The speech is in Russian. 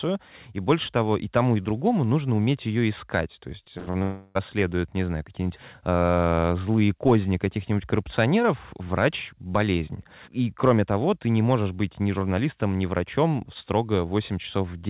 И больше того, и тому, и другому нужно уметь ее искать. То есть журналист расследует, не знаю, какие-нибудь э, злые козни каких-нибудь коррупционеров, врач — болезнь. И кроме того, ты не можешь быть ни журналистом, ни врачом строго 8 часов в